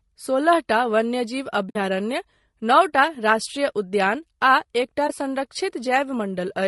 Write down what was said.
सोलहटा वन्यजीव अभयारण्य, नओटा राष्ट्रीय उद्यान आ एकटा संरक्षित जैवमण्डल